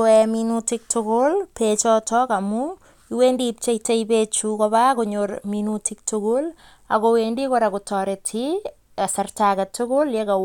minutik tugul bee choto amun iwendi ipcheitoi beechu koba konyor minutik tugul akowendi kora kotoreti kasarta agetugul yekawo